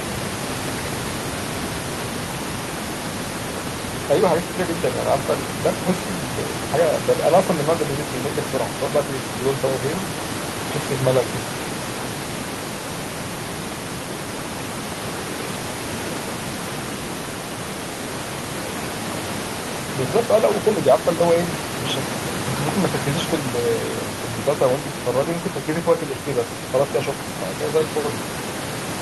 ايوه حاجات كتيره جدا يعني عارفه ال- لا بتحسي ال- حاجه ببقى انا اصلا من النوع اللي بيمل بيمل بسرعه سواء بقى تلفزيون سواء غيره بحس بملل كده بالظبط اه لا وكوميدي عارفه اللي هو ايه مش انت ممكن ما تركزيش في ال- في المسلسل وانت بتتفرجي ممكن تركزي في وقت الافيه بس خلاص كده شكرا فكده زي الفل